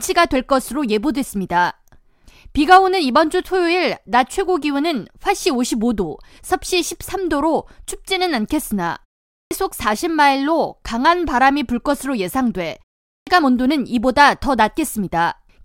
될 것으로 예보됐습니다. 비가 오는 이번 주 토요일 낮 최고 기온은 화씨 55도, 섭씨 13도로 춥지는 않겠으나 시속 40마일로 강한 바람이 불 것으로 예상돼 체감 온도는 이보다 더 낮겠습니다.